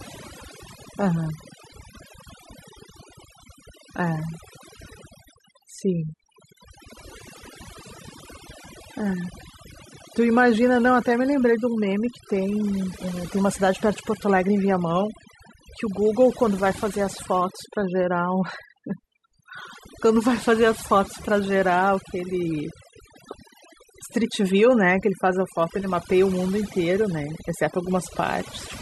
aham, é, sim. é. Tu imagina, não, até me lembrei de um meme que tem, eh, tem uma cidade perto de Porto Alegre, em Viamão, que o Google, quando vai fazer as fotos para gerar, um- quando vai fazer as fotos para gerar aquele Street View, né, que ele faz a foto, ele mapeia o mundo inteiro, né, exceto algumas partes, tipo